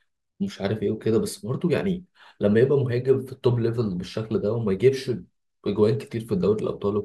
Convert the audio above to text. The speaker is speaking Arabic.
مش عارف ايه وكده بس برضه يعني لما يبقى مهاجم في التوب ليفل بالشكل ده وما يجيبش اجوان كتير في دوري الابطال